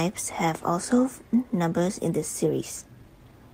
types have also numbers in this series.